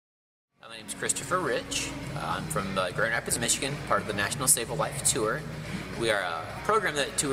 My name is Christopher Rich. Uh, I'm from uh, Grand Rapids, Michigan, part of the National Save a Life Tour. We are a program that tours